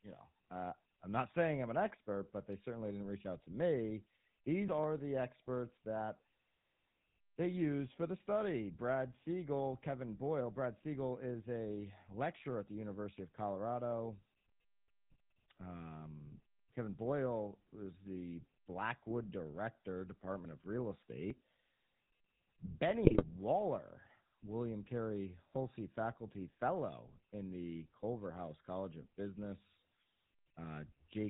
you know, uh, I'm not saying I'm an expert, but they certainly didn't reach out to me. These are the experts that they use for the study. Brad Siegel, Kevin Boyle. Brad Siegel is a lecturer at the University of Colorado. Um, Kevin Boyle was the Blackwood Director, Department of Real Estate. Benny Waller, William Carey Holsey Faculty Fellow in the Culverhouse College of Business. Uh, Jake